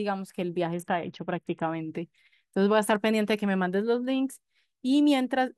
digamos que el viaje está hecho prácticamente. Entonces voy a estar pendiente de que me mandes los links y mientras